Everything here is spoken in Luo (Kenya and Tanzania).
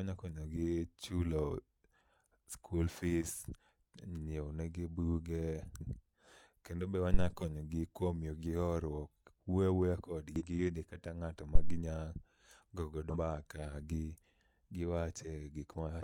Wanyakonyogi chulo school fees, nyieonegi buge, Kendo be wanyakonyogi kuom miyogi horuok, wuoyo awuoya kodgi giyude kata ng'atma ginyagogodo mbaka giwache gikmachando